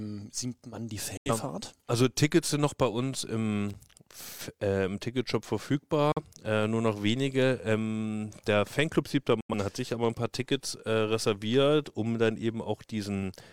beim siebten Mann die Fanfahrt. Ja. Also Tickets sind noch bei uns im, äh, im Ticketshop verfügbar, äh, nur noch wenige. Ähm, der Fanclub siebter Mann hat sich aber ein paar Tickets äh, reserviert, um dann eben auch diesen